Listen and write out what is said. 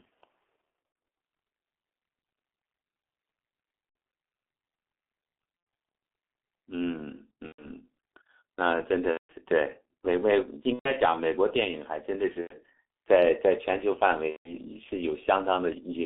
嗯嗯，那真的是对美美，应讲美国电影还真的是在在全球范围是有相当的影